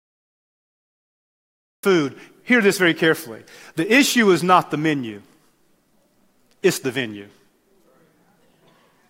food. Hear this very carefully. The issue is not the menu, it's the venue.